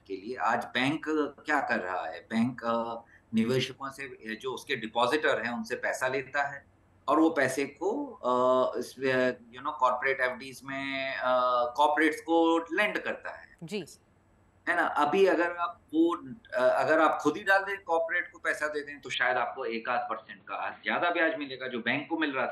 के लिए आज बैंक क्या कर रहा है बैंक निवेशकों से जो उसके डिपॉजिटर हैं उनसे पैसा लेता है और वो पैसे को यू नो कॉर्पोरेट एफ में कॉर्पोरेट्स को लेंड करता है जी है ना अभी अगर आप वो अगर आप खुद ही डाल दें कॉर्पोरेट को पैसा दे दें तो शायद आपको एक आध परसेंट का ज्यादा ब्याज मिलेगा जो बैंक को मिल रहा